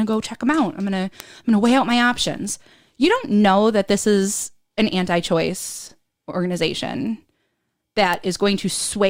go check them out. I'm gonna I'm gonna weigh out my options you don't know that this is an anti choice organization that is going to sway